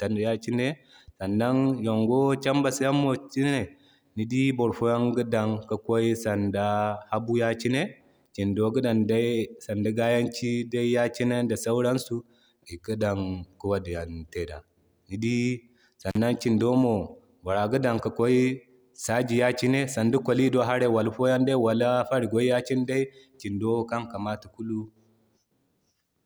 ya kine. Sannan yoongo cambas yanmo kine ni dii boro foyan ga Dan ki kway sanda habu ya kine, kindo gi Dan day sanda gayanci day yaki ne da sauransu iga Dan ki wodin Yan te da. Ni dii sannan kindo mo bora ga dan ki kway sajira yakine sanda kwali do wala foo yan wala fari goy yakine kindo kan kamata kulu.